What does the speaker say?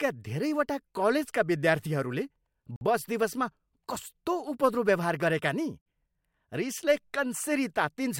धेरैवटा कलेजका विद्यार्थीहरूले बस दिवसमा कस्तो उपद्रो व्यवहार गरेका नि? रिसले कन्सिरी तात्तिन्छ।